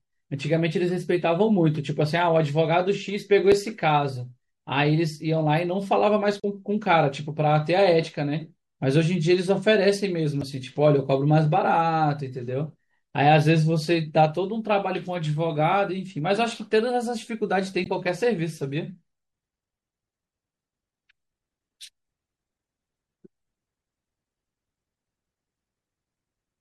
antigamente eles respeitavam muito. Tipo assim, ah, o advogado X pegou esse caso. Aí eles iam lá e não falava mais com, com o cara, tipo, pra ter a ética, né? Mas hoje em dia eles oferecem mesmo, assim, tipo, olha, eu cobro mais barato, entendeu? Aí às vezes você dá todo um trabalho com um advogado, enfim. Mas eu acho que todas essas dificuldades tem em qualquer serviço, sabia?